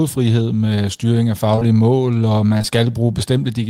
metodefrihed med styring af faglige mål, og man skal bruge bestemte